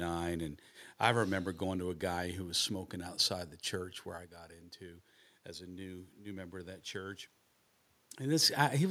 and I remember going to a guy who was smoking outside the church where I got into as a new new member of that church and this I, he was